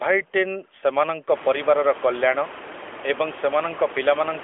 ପାର୍ଭାଇଟିନ୍ ସେମାନଙ୍କ ପରିବାରର କଲ୍ୟାଣ ଏବଂ ସେମାନଙ୍କ ପିଲାମାନଙ୍କ